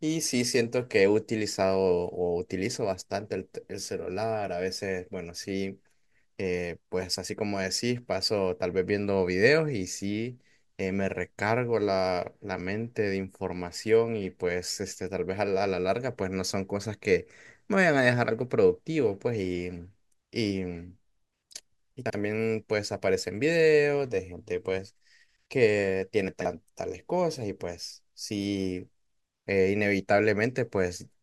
Y sí siento que he utilizado o utilizo bastante el, t- el celular. A veces, bueno, sí. eh, pues así como decís, paso tal vez viendo videos y sí eh, me recargo la, la mente de información y pues este, tal vez a la, a la larga pues no son cosas que me vayan a dejar algo productivo pues y, y, y también pues aparecen videos de gente pues que tiene tan- tales cosas y pues sí eh, inevitablemente pues